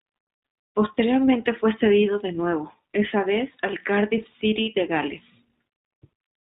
Posteriormente fue cedido de nuevo, esa vez al Cardiff City de Gales.